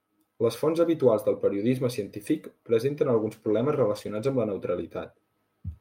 Les fonts habituals del periodisme científic presenten alguns problemes relacionats amb la neutralitat.